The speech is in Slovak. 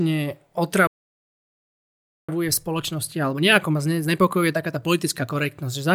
strašne otravuje v spoločnosti alebo nejako ma znepokojuje taká tá politická korektnosť. Že za